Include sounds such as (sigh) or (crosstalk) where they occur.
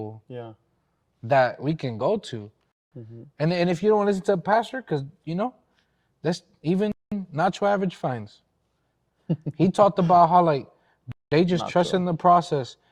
yeah. that we can go to. Mm-hmm. And and if you don't listen to a pastor, because you know, that's even not average finds. he (laughs) talked about how like they just not trust sure. in the process.